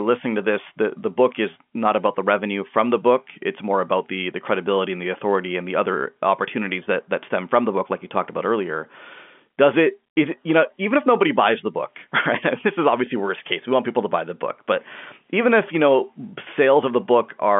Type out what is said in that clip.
listening to this, the, the book is not about the revenue from the book. It's more about the the credibility and the authority and the other opportunities that that stem from the book, like you talked about earlier. Does it is it, you know even if nobody buys the book right this is obviously worst case we want people to buy the book but even if you know sales of the book are